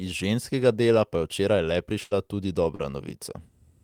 Iz ženskega dela pa je včeraj le prišla tudi dobra novica.